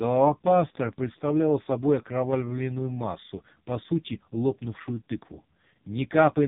Голова пастора представляла собой окровавленную массу, по сути, лопнувшую тыкву. «Не капай